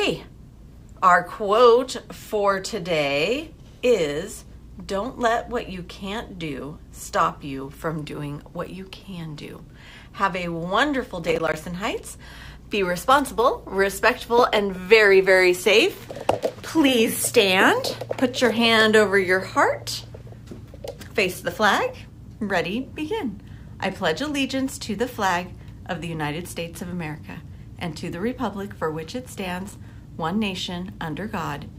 our quote for today is don't let what you can't do stop you from doing what you can do. Have a wonderful day, Larson Heights. Be responsible, respectful, and very, very safe. Please stand. Put your hand over your heart. Face the flag. Ready, begin. I pledge allegiance to the flag of the United States of America and to the republic for which it stands, one nation, under God,